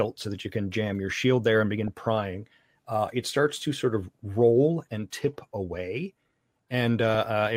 tilt so that you can jam your shield there and begin prying. Uh, it starts to sort of roll and tip away, and uh, uh in